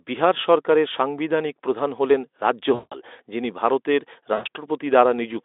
বিহার সরকারের সাংবিধানিক প্রধান হলেন রাজ্যপাল, যিনি ভারতের রাষ্ট্রপতি দ্বারা নিযুক্ত